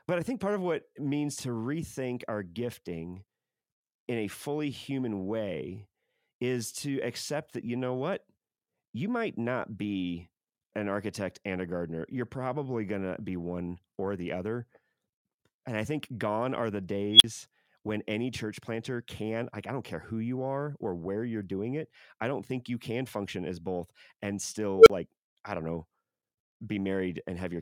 But I think part of what means to rethink our gifting in a fully human way is to accept that, you know what? You might not be an architect and a gardener. You're probably going to be one or the other. And I think gone are the days when any church planter can, like, I don't care who you are or where you're doing it. I don't think you can function as both and still, like, I don't know, be married and have your